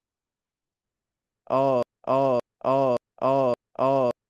اه